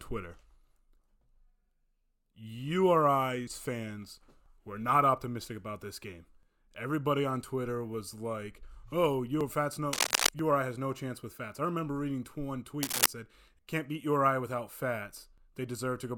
Twitter. URI's fans were not optimistic about this game. Everybody on Twitter was like, "Oh, your Fats no URI has no chance with Fats." I remember reading one tweet that said, "Can't beat URI without Fats. They deserve to go